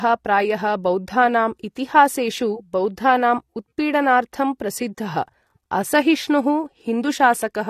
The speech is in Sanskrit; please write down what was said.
प्रायः बौद्धानाम् इतिहासेषु, बौद्धानाम् उत्पीडनार्थं प्रसिद्धः, असहिष्णुः हिन्दुशासकः